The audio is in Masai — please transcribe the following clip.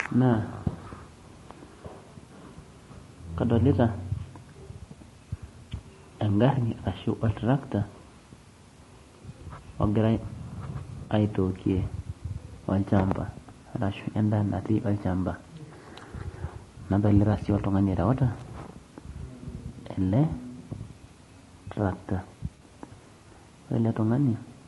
Naa kadolita engari ashuu otarakita ogirai atookiie olchamba nadolita sii oltung'ani oreuta oltarakita